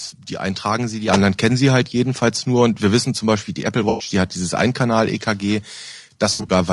Die einen tragen sie, die anderen kennen sie halt jedenfalls nur. Und wir wissen zum Beispiel, die Apple die hat dieses Einkanal-EKG, das sogar